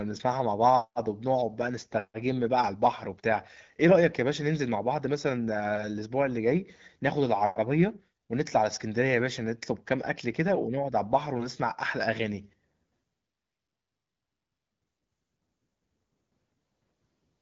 بنسمعها مع بعض وبنقعد بقى نستجم بقى على البحر وبتاع ايه رايك يا باشا ننزل مع بعض مثلا آه، الاسبوع اللي جاي ناخد العربيه ونطلع على اسكندريه يا باشا نطلب كام اكل كده ونقعد على البحر ونسمع احلى اغاني